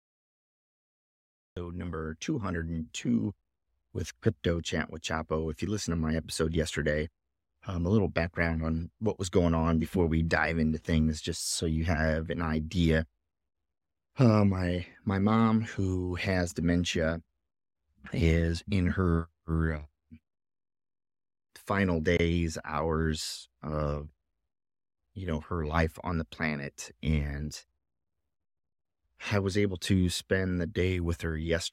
episode number 202 with Crypto Chat with Chapo. If you listen to my episode yesterday, um, a little background on what was going on before we dive into things, just so you have an idea. Uh, my my mom, who has dementia, is in her, her uh, final days, hours of you know her life on the planet, and I was able to spend the day with her